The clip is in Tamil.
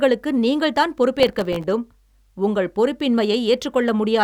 தவறுகளுக்கு நீங்கள் தான் பொறுப்பேற்க வேண்டும். உங்கள் பொறுப்பின்மையை ஏற்றுக்கொள்ள முடியாது